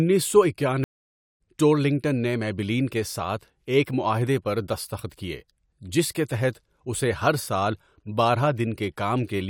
انیس سو اکانوے ٹورلنگٹن نے میبیلین کے ساتھ ایک معاہدہ پر دستخط کیے جس کے تحت اسے ہر سال بارہ دن کے کام کے